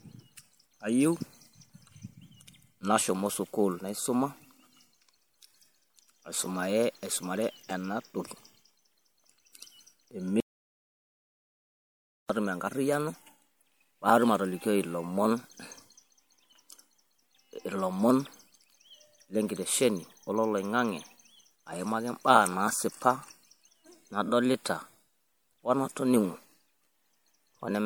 Kayieu nashumu sukuul naisuma, aisumare ena toki e natum enkariyiano. Pee atum atolikioi ilomon ilomon le nkitesheni ololoing'ang'e aimaki m'baa naasipa nadolita o natoning'o, o